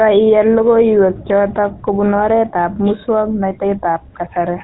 iyal logoiwek chotok kobun oretab muswoknotetab kasari